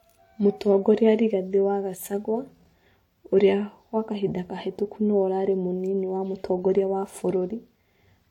Mũtongoria Rigathi wa Gachagua, ũrĩa gwa kahinda kahĩtũku nĩwe ũrarĩ mũnini wa mũtongoria wa bũrũri,